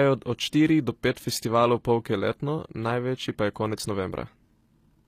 od štiri do pet festivalov polke letno, največji pa je konec novembra.